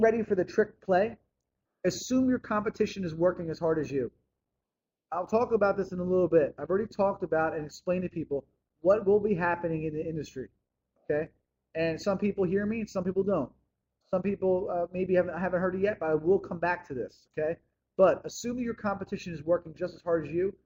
ready for the trick play, assume your competition is working as hard as you. I'll talk about this in a little bit. I've already talked about and explained to people what will be happening in the industry. Okay? and some people hear me, and some people don't. Some people uh, maybe haven't, haven't heard it yet, but I will come back to this, okay? But assume your competition is working just as hard as you